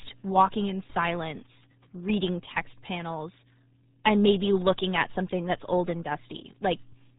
walking in silence, reading text panels, and maybe looking at something that's old and dusty. Like